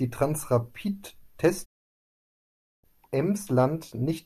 die Transrapid-Teststrecke Emsland nicht